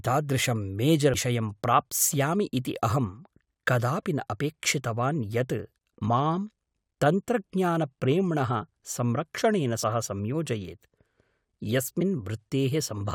एतादृशं मेजर्विषयं प्राप्स्यामि इति अहं कदापि न अपेक्षितवान् यत् मां तन्त्रज्ञानप्रेम्णः संरक्षणेन सह संयोजयेत्, यस्मिन् वृत्तेः